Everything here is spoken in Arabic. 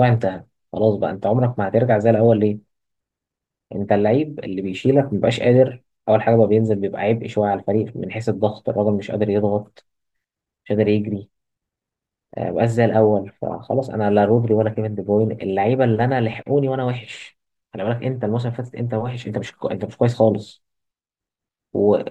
انتهى خلاص بقى انت عمرك ما هترجع زي الاول ليه انت اللعيب اللي بيشيلك مبيبقاش قادر اول حاجه بقى بينزل بيبقى عبء شويه على الفريق من حيث الضغط الراجل مش قادر يضغط مش قادر يجري آه، مبقاش زي الاول فخلاص انا لا رودري ولا كيفن دي بروين اللعيبه اللي انا لحقوني وانا وحش خلي بالك انت الموسم اللي فاتت انت وحش انت مش كو... انت مش كويس خالص و-